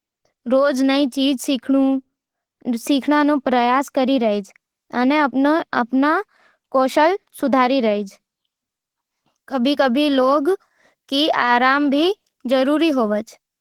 रोज नई चीजां सीखण रो प्रयास करूं अने अपन कौशल सुधारूं। कभी-कभी लागे कि आराम भी जरूरी होवे,